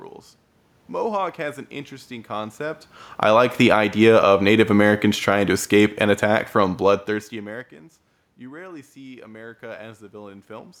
rules. Mohawk has an interesting concept. I like the idea of Native Americans trying to escape an attack from bloodthirsty Americans. You rarely see America as the villain in films.